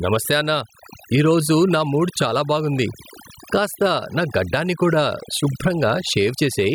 నమస్తే అన్న. ఈరోజు నా మూడ్ చాలా బాగుంది. కాస్త నా గడ్డాన్ని కూడా శుభ్రంగా షేవ్ చేసేయ్.